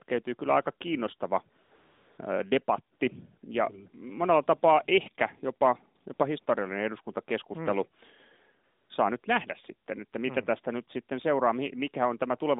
kätkeytyy kyllä aika kiinnostava ö, debatti ja kyllä. monella tapaa ehkä jopa, jopa historiallinen eduskuntakeskustelu. Mm. Saa nyt nähdä sitten, että mitä mm. tästä nyt sitten seuraa, mikä on tämä